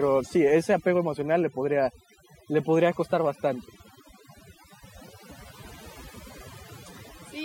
Pero sí, ese apego emocional le podría, le podría costar bastante. Sí,